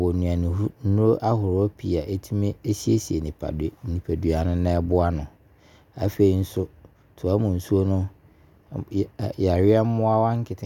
nnuanennuro ahoroɔ pii a ɛtumi siesie nipadua no na ɛboa no. Afei nso toa mu nsuo no yareɛ mmoawa